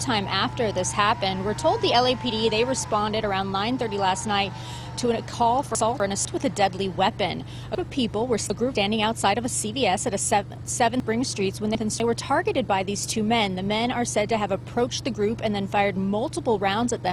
time after this happened. We're told the LAPD, they responded around 9.30 last night to a call for an assault with a deadly weapon. A group of people were standing outside of a CVS at a 7th and Spring Streets when they were targeted by these two men. The men are said to have approached the group and then fired multiple rounds at them,